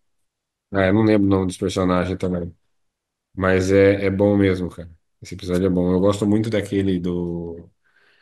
Ah, eu não lembro o nome dos personagens também. Mas é, é bom mesmo, cara. Esse episódio é bom. Eu gosto muito daquele do,